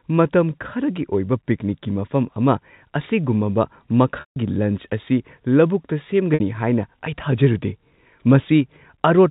ꯃꯇꯝ ꯈꯔꯒꯤ ꯑꯣꯏꯕ ꯄꯤꯛꯅꯤꯛꯀꯤ ꯃꯐꯝ ꯑꯃ – ꯑꯁꯤꯒꯨꯝꯕ ꯃꯈꯜꯒꯤ ꯂꯟꯆ ꯑꯁꯤ ꯂꯧꯕꯨꯛꯇ ꯁꯦꯝꯒꯅꯤ ꯍꯥꯏꯅ ꯑꯩ ꯊꯥꯖꯔꯨꯗꯦ! ꯃꯁꯤ ꯑꯔꯣꯠꯄ